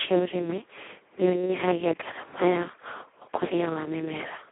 cia ũrĩmĩ nĩũnyihagia ngarama ya ũkũria wa mĩmera